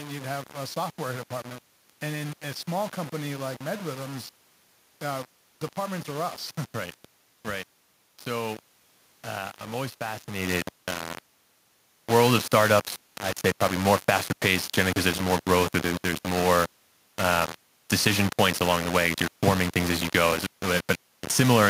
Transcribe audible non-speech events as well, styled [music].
You'd have a software department. And in a small company like MedRhythms, uh, departments are us. [laughs] right, right. So uh, I'm always fascinated. Um, world of startups, I'd say probably more faster paced generally because there's more growth or there's, there's more um, decision points along the way. You're forming things as you go. As, but it's similar